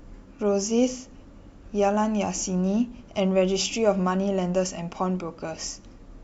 Rosyth Jalan Yasin and Registry of Moneylenders and Pawnbrokers